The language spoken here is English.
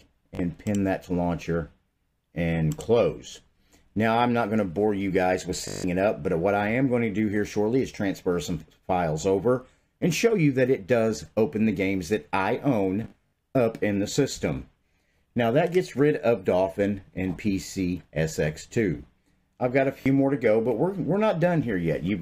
and pin that to launcher and close. Now, I'm not going to bore you guys with setting it up, but what I am going to do here shortly is transfer some files over and show you that it does open the games that I own up in the system. Now, that gets rid of Dolphin and PCSX2. I've got a few more to go, but we're, we're not done here yet. You've